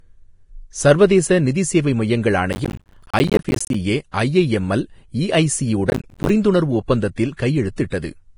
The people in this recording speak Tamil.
சர்வதேச நிதி சேவை மையங்கள் ஆணையம் ஐஎஃப்எஸ்சிஏ ஐஐஎம்எல் இஐசியுடன் புரிந்துணர்வு ஒப்பந்தத்தில் கையெழுத்திட்டது